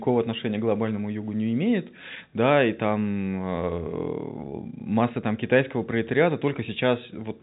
никакого отношения к глобальному югу не имеет, да, и там э, масса там китайского пролетариата только сейчас, вот